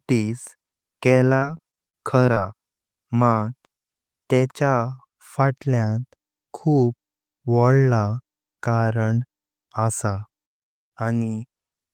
नोटिस केला खरा मात त्येच फाटल्यां खूप वोडलां कारण असा आनी